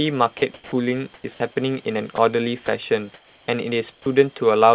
market cooling is happening in an orderly fashion and IT is prudent to allow